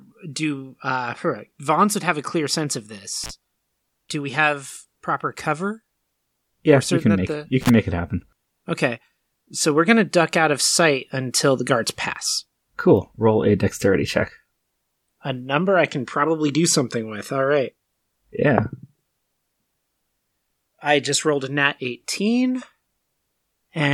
do uh, Vons would have a clear sense of this. Do we have proper cover? yeah, you can make the... you make it happen. Okay, so we're gonna duck out of sight until the guards pass. Cool. Roll a dexterity check. A number I can probably do something with. All right. Yeah. I just rolled a nat eighteen, and